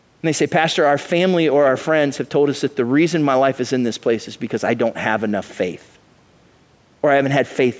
and they say, Pastor, our family or our friends have told us that the reason my life is in this place is because I don't have enough faith or I haven't had faith